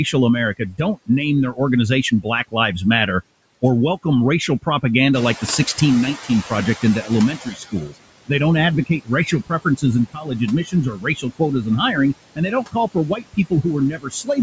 America don't name their organization Black Lives Matter or welcome racial propaganda like the 1619 Project into elementary schools. They don't advocate racial preferences in college admissions or racial quotas in hiring, and they don't call for white people who were never